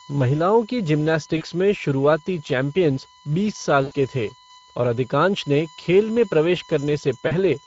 महिलाओं की जिम्नास्टिक्स में शुरुआती चैंपियन बीस साल के थे, और अधिकांश ने खेल में प्रवेश करने से पहले